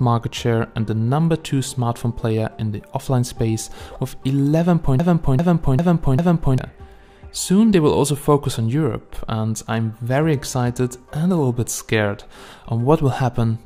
market share and the number two smartphone player in the offline space with 11.2% Soon they will also focus on Europe and I'm very excited and a little bit scared on what will happen